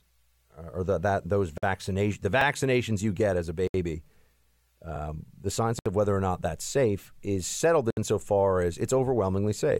or the, that those vaccination the vaccinations you get as a baby um, the science of whether or not that's safe is settled insofar as it's overwhelmingly safe.